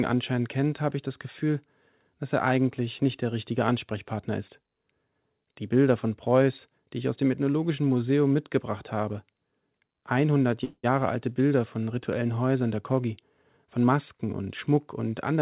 anscheinend kennt, habe ich das Gefühl, dass er eigentlich nicht der richtige Ansprechpartner ist. Die Bilder von Preuß, die ich aus dem Ethnologischen Museum mitgebracht habe. 100 Jahre alte Bilder von rituellen Häusern der Kogi, von Masken und Schmuck und anderen